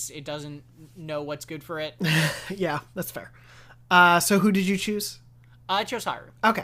it doesn't know what's good for it. yeah, that's fair. Uh, so who did you choose? I chose Haru. Okay,